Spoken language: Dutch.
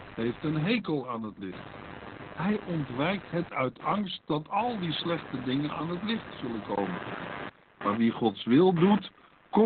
heeft een hekel aan het licht. Hij ontwijkt het uit angst dat al die slechte dingen aan het licht zullen komen. Maar wie Gods wil doet, komt